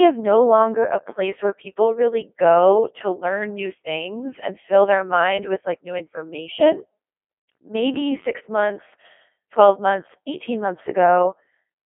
is no longer a place where people really go to learn new things and fill their mind with like new information. Maybe six months, 12 months, 18 months ago,